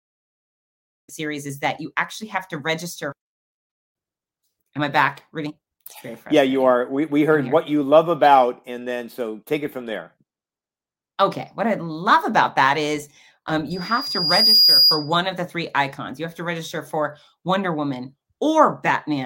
series is that you actually have to register. Am I back reading? Yeah, you are. We, we heard what you love about, and then so take it from there. Okay. What I love about that is um, you have to register for one of the three icons. You have to register for Wonder Woman or Batman